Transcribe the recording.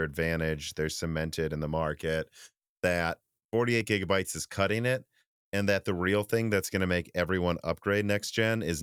advantage, they're cemented in the market. That 48 gigabytes is cutting it, and that the real thing that's going to make everyone upgrade next gen is